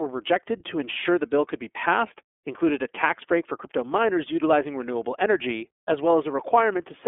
were rejected to ensure the bill could be passed included a tax break for crypto miners utilizing renewable energy, as well as a requirement to